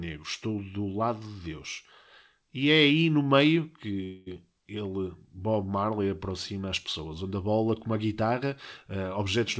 negro, estou do lado de Deus. E é aí no meio que ele, Bob Marley, aproxima as pessoas, onde a bola com uma guitarra, uh, objetos de